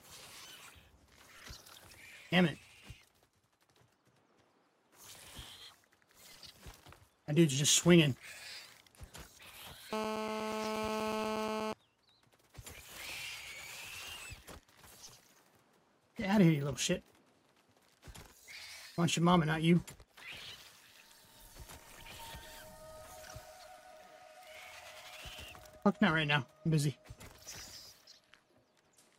That dude's just swinging. Get out of here, you little shit. Wants your mama, not you. Fuck, not right now. I'm busy.